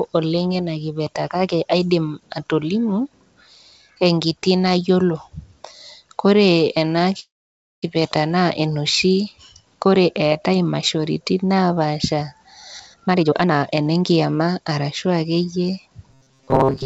oleng' ena kipeta kake aidim atolimu enkiti nayiolo. Ore ena kipeta naa enooshi Kore eatai imashoritin napaasha matejo anaa ene nkiyama arashu ake iyie pooki